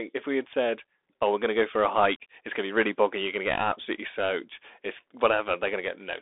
if we had said, oh, we're going to go for a hike. It's going to be really boggy. You're going to get absolutely soaked. It's whatever. They're going to get no